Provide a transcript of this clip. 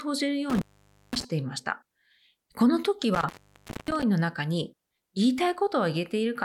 投じるよていました。この時員の中に言いたいことは言えているか